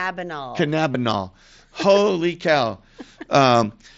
Cannabinol. Holy cow! Um,